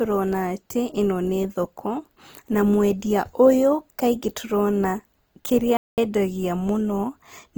tũrona atĩ ĩno nĩ thoko. Na mwendia ũyũ kaingĩ tũrona kĩrĩa endagia mũno